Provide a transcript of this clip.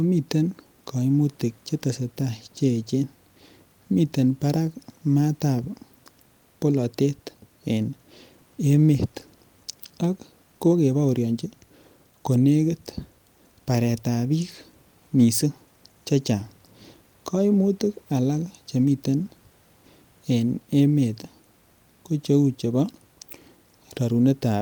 komiten koimutik Che tesetai Che echen miten matab bolatet en emet ak kokebaorionji baretab bik chechang koimutik alak Che miten en emet ko cheu chebo rorunet ab